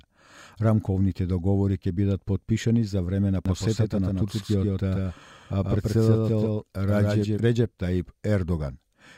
Рамковните договори ќе бидат подпишани за време на посетата на турскиот председател Реджеп Таип Ердоган.